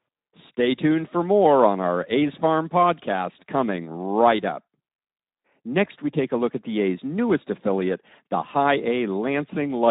Stay tuned for more on our A's Farm podcast coming right up. Next, we take a look at the A's newest affiliate, the High A Lansing